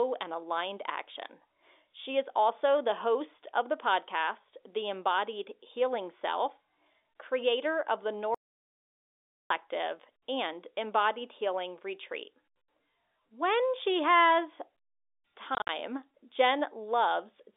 and aligned action. She is also the host of the podcast, The Embodied Healing Self, creator of the North Collective and Embodied Healing Retreat. When she has time, Jen loves